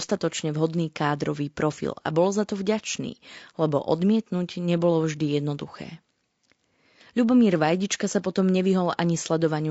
dostatočne vhodný kádrový profil a bol za to vďačný, lebo odmietnúť nebolo vždy jednoduché. Ľubomír Vajdička sa potom nevyhol ani sledovaniu